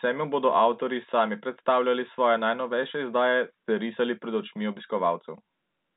sejmu bodo avtorji sami predstavljali svoje najnovejše izdaje ter risali pred očmi obiskovalcev.